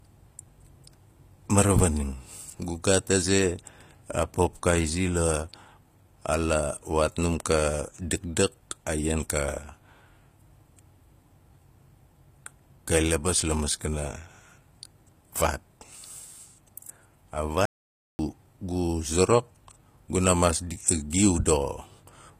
maravanang, gu gaat a ze, a pop ka izi la- a la waatnam ka dakdak a iaa ka- ka i labis la maskana, vaat, a